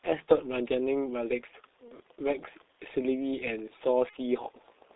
S Rajaratnam Rex Rex Shelley and Saw Swee Hock